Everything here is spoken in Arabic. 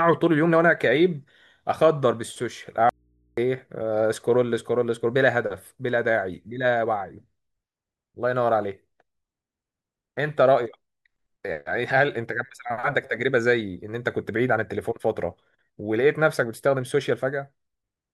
اقعد طول اليوم لو انا كئيب اخدر بالسوشيال اقعد ايه آه، سكرول سكرول سكرول بلا هدف بلا داعي بلا وعي الله ينور عليك انت رايك يعني هل انت كان مثلا عندك تجربه زي ان انت كنت بعيد عن التليفون فتره ولقيت نفسك بتستخدم السوشيال فجاه